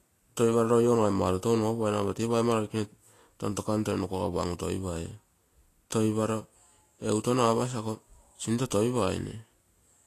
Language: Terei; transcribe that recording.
Toiparo mai loi ogo mautoutou nopai, nagai iopa tee paigomma loikene tontokammo toi ama kuago opangu toi pai. Toiparo egu tono aapasi ako sinto toipainene.